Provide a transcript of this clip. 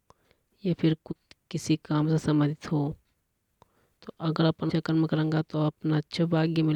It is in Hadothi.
या फिर किसी काम से संबंधित हो। तो अपन कर्म करागा तो अच्छों भाग्य